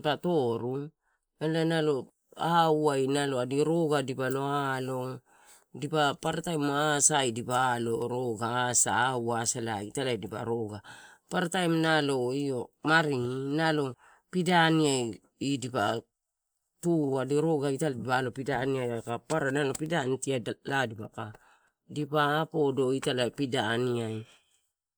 mimpa toorom ele nalo a hauwai nalo a diro vadiva lohahalo, dipa parataim ma sait divalo au basa wasalain terei dipa roga. Parataim nalo io marim nalo pidianim idiva, tuai diro gaetel pidania kaka paranal pidania ka dodoka. Dipa a podo i talaia pidaniea.